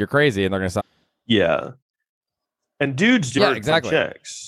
you're crazy and they're going to stop Yeah, and dudes do yeah, exactly. chicks.